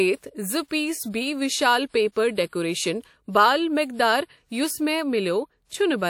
ہٲیِتھ زٕ پیٖس بی وِشال پیپر ڈٮ۪کریشن بال مٮ۪قدار یُس مےٚ مِلٮ۪و چھنہٕ